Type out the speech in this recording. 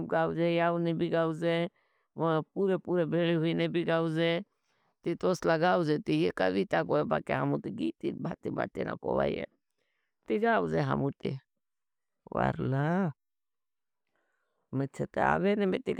गावने थे। हम ने